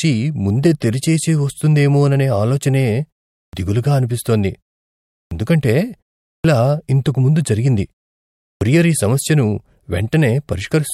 ముందే తెరిచేసి వస్తుందేమోననే ఆలోచనే దిగులుగా అనిపిస్తోంది, ఎందుకంటే ఇలా ఇంతకు ముందు జరిగింది, కొరియర్ ఈ సమస్యను వెంటనే పరిష్కరిస్తుందా?